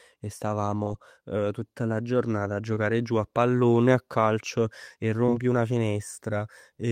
E stavamo tutta la giornata a giocare giù a pallone, a calcio e rompi una finestra,